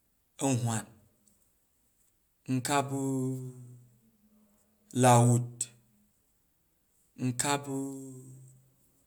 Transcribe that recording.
a̱hwan nkap u la̱wut, nkap u̱